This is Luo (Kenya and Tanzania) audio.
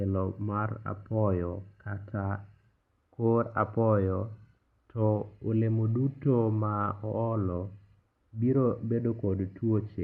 tielo mar apoyo kata kor apoyo to olemo duto ma oolo biro bedo kod tuoche